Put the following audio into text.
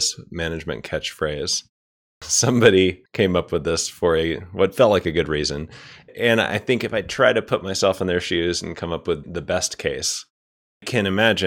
this management catchphrase? Somebody came up with this for a what felt like a good reason. And I think if I try to put myself in their shoes and come up with the best case, can imagine,